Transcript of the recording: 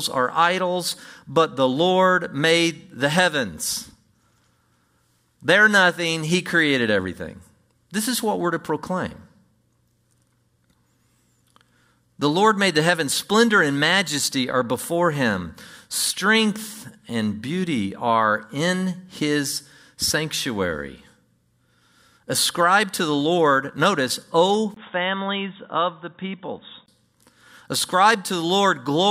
are idols, but the Lord made the heavens. They're nothing, He created everything. This is what we're to proclaim. The Lord made the heavens, splendor and majesty are before him, strength and beauty are in his sanctuary. Ascribe to the Lord, notice, O families of the peoples. Ascribe to the Lord glory